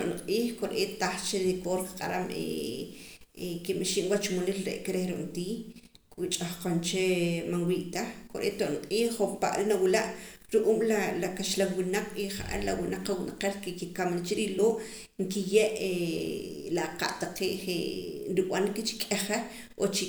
ro'na q'iij kore'eet tah cha rukoor nqaq'aram kimixi'm wach munil re'ka ro'ntii wula ch'ahqon cha man wii' ta kore'eet ro'na q'iij jumpa'la nawila' ru'uum la xaklam winaq y ja'ar la winaq qawinaqel ke kikamana chi riij loo' nkiye' la qa' taqee' je' nrib'an ke chik'eja o